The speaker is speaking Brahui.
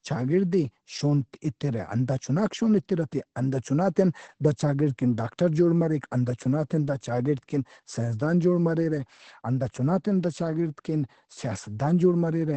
چاگڑد ئے شون ایترہ، ہندا چُناک شون ایترہ تہِ۔ ہندا چُناتے ان داچاگڑد کہ ڈاکٹر جوڑ مریک، ہندا چُناتے آن دا چاگڑد کن سینسدان جوڑ مریرہ، ہندا چُناتے ان دا چاگِڑد کن سیاستدان جوڑ مریرہ،